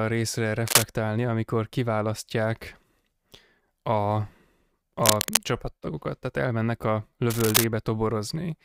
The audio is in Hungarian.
a részre reflektálni, amikor kiválasztják a, a csapattagokat, tehát elmennek a lövöldébe toborozni,